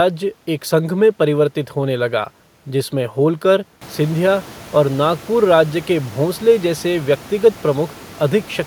एक संघ में परिवर्तित होने लगा, जिसमें होल्कर, सिंधिया और नागपुर राज्य के भोंसले जैसे व्यक्तिगत प्रमुख अधिक